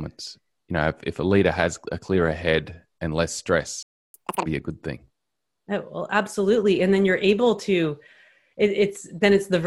performance. You know, if, if a leader has a clearer head and less stress, that's got to be a good thing. Oh, well, absolutely. And then you're able to it, it's then it's the